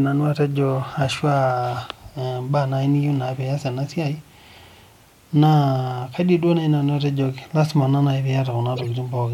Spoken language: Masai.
atejo ashu mbaa niyieu pee eyas ena siai naa kaidim atejo lasima pee eyata Kuna tokitin pookin